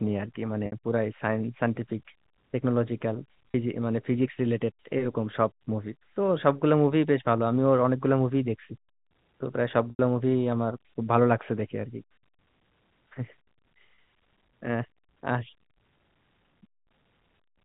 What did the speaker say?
নিয়ে আর কি মানে পুরাই সায়েন্স সায়েন্টিফিক টেকনোলজিক্যাল মানে ফিজিক্স রিলেটেড এরকম সব মুভি তো সবগুলো মুভি বেশ ভালো আমি ওর অনেকগুলো মুভি দেখছি তো প্রায় সবগুলো মুভি আমার খুব ভালো লাগছে দেখে আর কি আহ, আস-